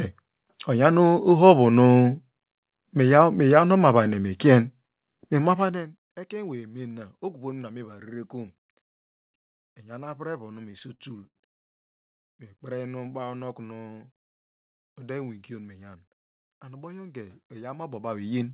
onyane ohovu mi miyaw no omavahine mikien mimavahine ekay ewey mena okueo mina meva rere kom enyam arevu nu mistul mikprey baw nu okunu ude nwiko minyan and ubongonge iyaw abo baw yin